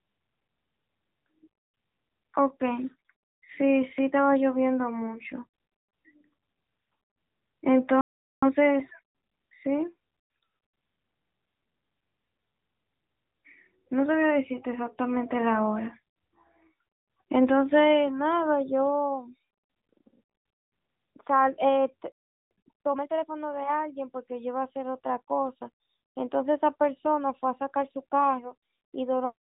Ok. Sí, sí, estaba lloviendo mucho. Entonces, sí, no sabía decirte exactamente la hora. Entonces, nada, yo sal, eh, t- tomé el teléfono de alguien porque yo iba a hacer otra cosa. Entonces, esa persona fue a sacar su carro y duró